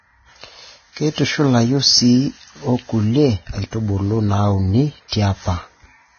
Keitushulayu sii okulie aitubulu naauni tiapa.